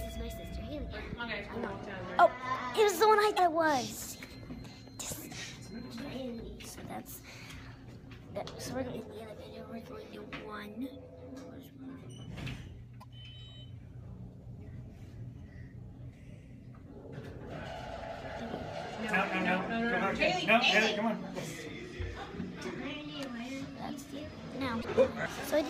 is my sister Haley. Oh, it was the one I it was. So that's So we're in the elevator. We're going to one. no, no, no, no, no, no, no, No. So I